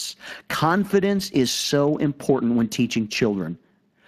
Confidence is so important when teaching children.